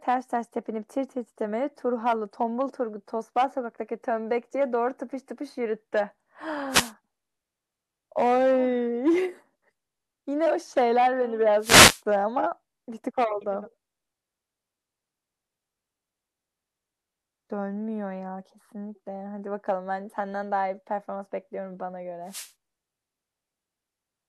ters ters tepinip tir tir titremeli Turhallı tombul Turgut Tosbağ sokaktaki tömbekçiye doğru tıpış tıpış yürüttü. Oy. Yine o şeyler beni biraz yaptı ama bir tık oldu. Dönmüyor ya kesinlikle. Hadi bakalım ben senden daha iyi bir performans bekliyorum bana göre.